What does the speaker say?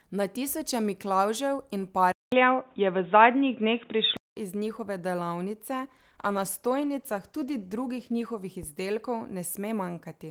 Na tisoče miklavžev in parkljev je v zadnjih dneh prišlo iz njihove delavnice, a na stojnicah tudi drugih njihovih izdelkov ne sme manjkati.